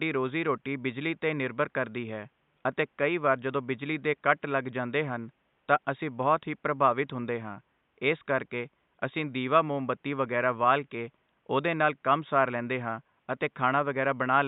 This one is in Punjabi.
ਰੋਜ਼ੀ ਰੋਟੀ ਬਿਜਲੀ 'ਤੇ ਨਿਰਭਰ ਕਰਦੀ ਹੈ ਅਤੇ ਕਈ ਵਾਰ ਜਦੋਂ ਬਿਜਲੀ ਦੇ ਕੱਟ ਲੱਗ ਜਾਂਦੇ ਹਨ ਤਾਂ ਅਸੀਂ ਬਹੁਤ ਹੀ ਪ੍ਰਭਾਵਿਤ ਹੁੰਦੇ ਹਾਂ ਇਸ ਕਰਕੇ ਅਸੀਂ ਦੀਵਾ ਮੋਮਬੱਤੀ ਵਗ਼ੈਰਾ ਵਾਲ ਕੇ ਉਹਦੇ ਨਾਲ਼ ਕੰਮ ਸਾਰ ਲੈਂਦੇ ਹਾਂ ਅਤੇ ਖਾਣਾ ਵਗ਼ੈਰਾ ਬਣਾ